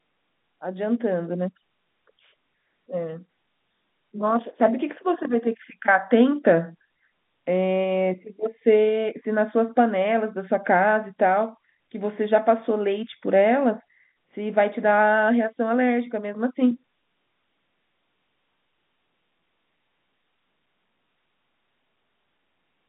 Adiantando, né? É. Nossa, sabe o que que você vai ter que ficar atenta? É, se você, se nas suas panelas da sua casa e tal, que você já passou leite por elas, se vai te dar reação alérgica mesmo assim.